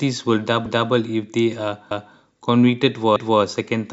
will double if they are convicted for a second